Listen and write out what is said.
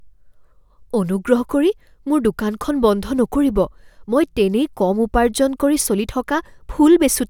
অনুগ্ৰহ কৰি মোৰ দোকানখন বন্ধ নকৰিব। মই তেনেই কম উপাৰ্জন কৰি চলি থকা ফুল